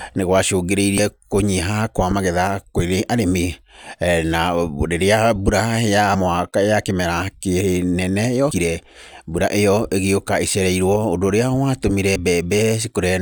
nĩ gwacungĩrĩirie kũnyiha kwa magetha kũrĩ arĩmi, na rĩrĩa mbura ya mwaka , ya kĩmera kĩnene yokire, mbura ĩyo ĩgĩũka ĩcereirwo, ũndũ ũrĩa watũmire mbembe cikũre